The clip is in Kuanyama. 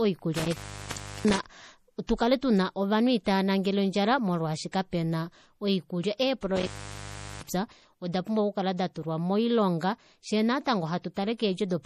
oikulya tukale tuna ovanhu itaanangele odjala molwaashi kapena oikulya eeprojeka odapumbwa okukala datulwa moilonga fyee natango hatu tale keendjo